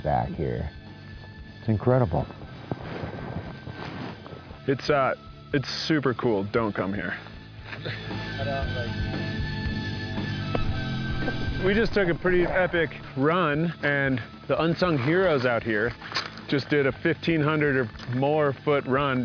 back here. It's incredible. It's, uh, it's super cool. Don't come here. we just took a pretty epic run, and the unsung heroes out here just did a 1,500 or more foot run